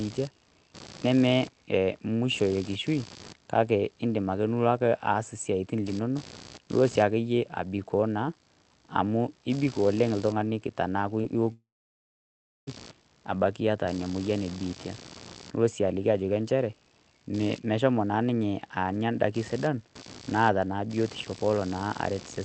biitia, nemee musho enkishui, kake indim ake nilo aas isiaitin linono, nilo sii ake iyie abikoo naa, amu ibik oleng' teneaku iokito abaiki iata ina moyian e biitia. Nilo sii joki nchere, meshomo naa ninye anya indaikin sidan, naata naa biotisho naa peelo aret